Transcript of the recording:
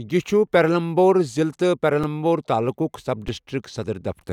یہِ چھُ پیرمبلور ضِلعہ تہٕ پیرمبلور تعلقُک سب ڈسٹرکٹ صدٕر دفتَر